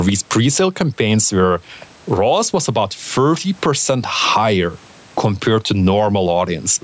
these pre-sale campaigns where ROAS was about 30% higher compared to normal audiences.